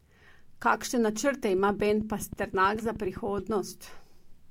Kakšne načrte ima Ben Pasternak za prihodnost?